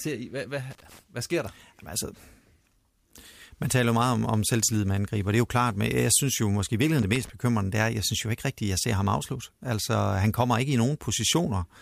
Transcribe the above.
hvad, hvad, hvad, hvad sker der? Jamen, altså, man taler jo meget om, om selvtillid med angriber, det er jo klart, men jeg synes jo måske i virkeligheden det mest bekymrende, det er, jeg synes jo ikke rigtigt, jeg ser ham afslutte. Altså, han kommer ikke i nogen positioner,